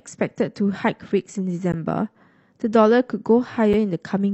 expected to hike rates in December the dollar could go higher in the coming